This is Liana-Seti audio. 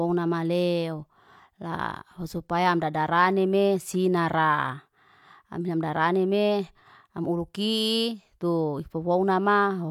maleo. La supaya am dadaraneme sinara, am hil amdaraneme am uruki tu fofouna